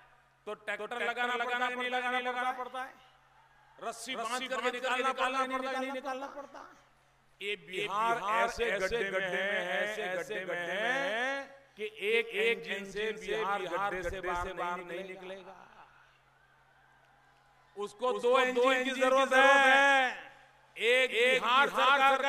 तो ट्रैक्टर लगाना पड़ता है कि नहीं लगाना पड़ता है रस्सी बांध करके निकालना पड़ता है कि नहीं निकालना पड़ता ये बिहार ऐसे गड्ढे में है ऐसे गड्ढे में है कि एक इंजन से बिहार गड्ढे से बाहर नहीं निकलेगा उसको दो इंजन की जरूरत है एक बिहार सरकार